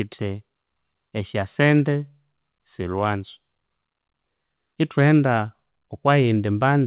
kyithi esyasente silhwanzu. Ithwaghenda okwayindi mbandi